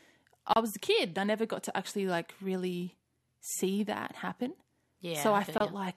I was a kid. I never got to actually like really see that happen. Yeah. So I, felt you. like